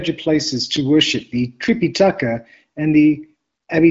places to worship the Tripitaka and the